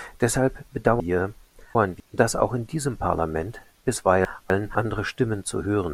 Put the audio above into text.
Deshalb bedauern wir, dass auch in diesem Parlament bisweilen andere Stimmen zu hören